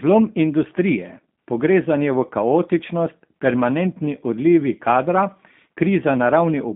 Zlom industrije, pogrezanje v kaotičnost, permanentni odlivi kadra, kriza na ravni